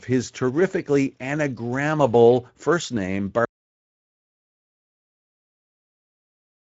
his terrifically anagrammable first name,